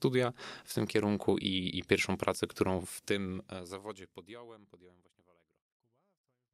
studia w tym kierunku i, i pierwszą pracę, którą w tym e, zawodzie podjąłem, podjąłem właśnie w Allegro. Kuba, w twoim